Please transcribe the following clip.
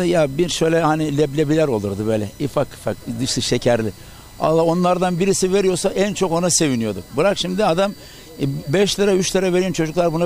ya bir şöyle hani leblebiler olurdu böyle ifak ifak dışı şekerli. Allah onlardan birisi veriyorsa en çok ona seviniyorduk. Bırak şimdi adam 5 e, lira 3 lira verin çocuklar buna